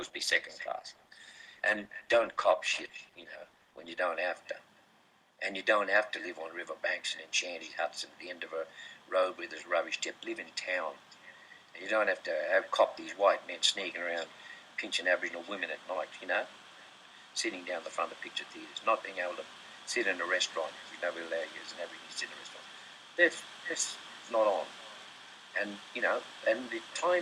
be second class. And don't cop shit, you know, when you don't have to. And you don't have to live on riverbanks and in shanty huts at the end of a road where there's rubbish tip. Live in town. And you don't have to have cop these white men sneaking around pinching Aboriginal women at night, you know, sitting down the front of picture theatres, not being able to sit in a restaurant if you know we allow you as an Aboriginal to sit in a restaurant. That's, that's not on. And, you know, and the timing